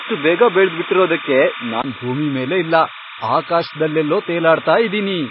ಇಷ್ಟ್ ಬೇಗ ಬೆಳ್ದ್ಬಿಟಿರೋದ್ಕೆ ನಾನ್ ಭೂಮಿ ಮೇಲೇ ಇಲ್ಲ, ಆಕಾಶ್ದಲ್ಲೆಲ್ಲೋ ತೇಲಾಡ್ತಾ ಇದೀನಿ.